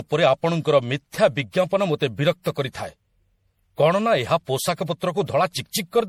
ଉପରେ ଆପଣଙ୍କର ମିଥ୍ୟା ବିଜ୍ଞାପନ ମୋତେ ବିରକ୍ତ କରିଥାଏ କ'ଣ ନା ଏହା ପୋଷାକ ପତ୍ରକୁ ଧଳା ଚିକ୍ ଚିକ୍ କରିଦେବ!